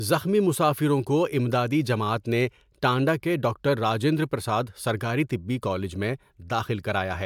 زخمی مسافروں کو امدادی جماعت نے ٹانڈہ کے ڈاکٹر راجندر پرساد سرکاری طبی کالج میں داخل کرایا ہے۔